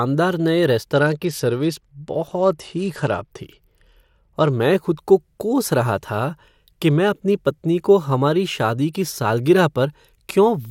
शानदार नए रेस्तरां की सर्विस बहुत ही खराब थी और मैं खुद को कोस रहा था कि मैं अपनी पत्नी को हमारी शादी की सालगिरह पर क्यों